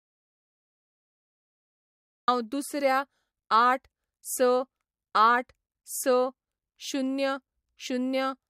हांव दुसऱ्या आठ, स, आठ, स, शुन्य, शुन्य,